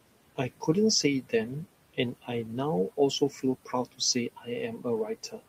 I couldn't say IT then and I now also feel proud to say I am A writer